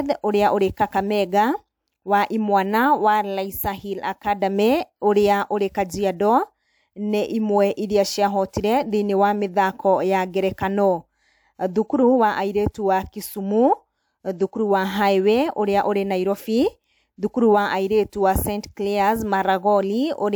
ũrĩa ũrĩ Kakamega, wa imwana wa Laiser Hill Academy ũrĩa ũrĩ Kajiado nĩ imwe iria ciahotire thĩ-inĩ wa mĩthaako ya ngerekano. Thukuru wa airĩtu wa Kisumu, thukuru wa Highway ũrĩa ũrĩ Nairobi, thukuru wa airĩtu wa St Clare's Maragoli ũrĩa